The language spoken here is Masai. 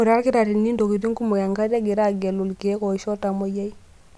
ilkitarrini ntokitin kumok enkata egira aagelu ilkeek oisho iltamoyia.